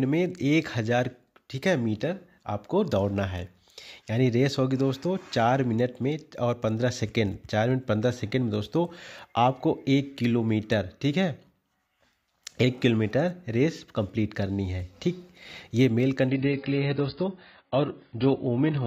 में एक हज़ार ठीक है मीटर आपको दौड़ना है यानी रेस होगी दोस्तों चार मिनट में और पंद्रह सेकेंड चार मिनट पंद्रह सेकेंड में दोस्तों आपको एक किलोमीटर ठीक है एक किलोमीटर रेस कंप्लीट करनी है ठीक ये मेल कैंडिडेट के लिए है दोस्तों और जो वुमेन